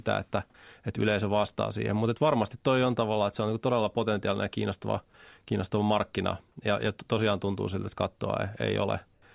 sitä, että, että yleisö vastaa siihen. Mutta varmasti toi on tavallaan, että se on niin todella potentiaalinen ja kiinnostava, kiinnostava markkina ja, ja tosiaan tuntuu siltä, että kattoa ei, ei ole